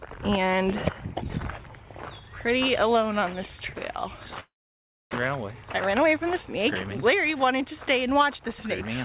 and pretty alone on this trail. ran away. I ran away from the snake. Screaming. Larry wanted to stay and watch the snake.